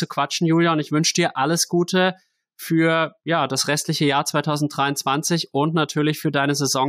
quatschen, Julia, und ich wünsche dir alles Gute für ja, das restliche Jahr 2023 und natürlich für deine Saison